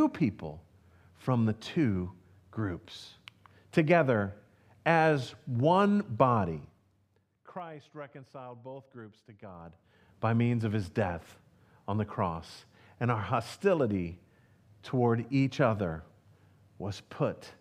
people from the two groups. Together, as one body, Christ reconciled both groups to God by means of his death on the cross, and our hostility toward each other was put